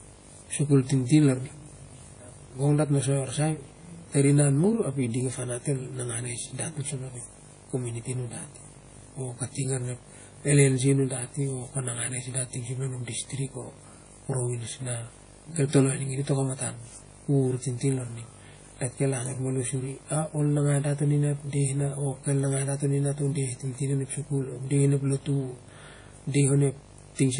Sukul tintin larning gong dat nosoi orsai tari nan mur ap i ding ep fanat ning el nangau dat ting sup lon ep cominity nudati o kating onep llg a nundati i nangau ais dat ting sup lon ep district a ta onep province a nundati kel toloi i ning to kamatan u tintin larning dat kel an lik malo su ning o ol nangau dat on i ep deh larna on ep deh onep sukul o lotu deh on ting